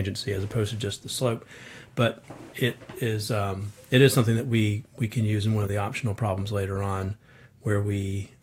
tangency as opposed to just the slope. But it is um, it is something that we we can use in one of the optional problems later on, where we